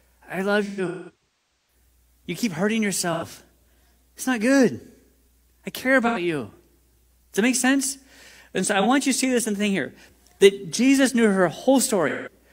I love you. You keep hurting yourself. It's not good. I care about you. Does that make sense? And so I want you to see this in the thing here that Jesus knew her whole story.